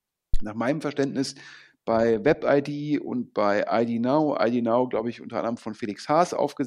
Nach meinem Verständnis bei WebID und bei IDNow, IDNow glaube ich, unter anderem von Felix Haas aufgesetzt.